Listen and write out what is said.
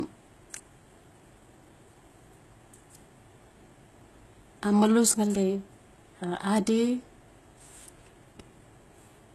o luxal ya ta san ngali we a malus ngali adi,